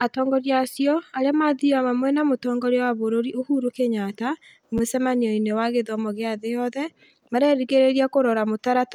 Atongoria acio, arĩa mathiĩ hamwe na mũtongoria wa bũrũri Uhuru Kenyatta mũcemanio-inĩ wa gĩthomo gĩa thĩ yothe, marerĩgĩrĩria kũrora mũtaratara